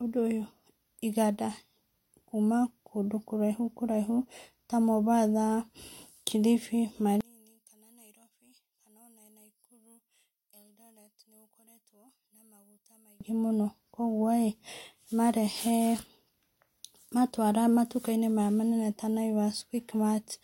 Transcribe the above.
ũndũ ũyũ iganda kũma kũndũ kũraihũ kũraihũ ta Mombasa, Kilifi, Malindi kana na Nairobi kana ona Nakuru Eldoret nĩgũkoretwo na magũta maingĩ mũno kwogwo, marehe matwara matũka inĩ maya manene ta Naivas, Quick mart,